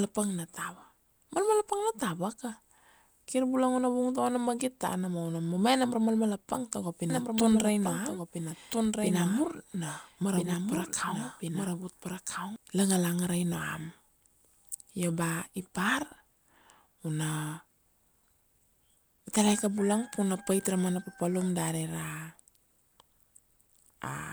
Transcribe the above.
malmalapang na tawa, malmalapang na tawa ka, kir bulang una vung tovana magit tana ma una mome nom ra malmalapang togo ina tun ra inoam, pina namur na maravut para kaongo pina langalanga ra inoam, io ba ipar una tele ke bulung pa una pait ra mana popolum dari ra